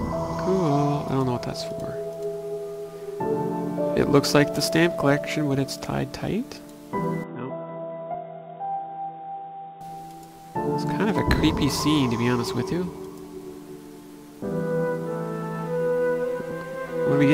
Cool. I don't know what that's for. It looks like the stamp collection, but it's tied tight? Nope. It's kind of a creepy scene, to be honest with you. What are we